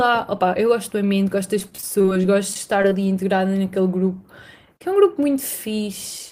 lá, opa, eu gosto do ambiente, gosto das pessoas, gosto de estar ali integrada naquele grupo, que é um grupo muito fixe.